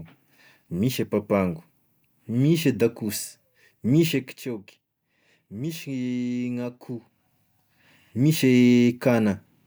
misy e papango, misy e dakosy, misy e kisaoky, misy e gn'akoho, misy e kana,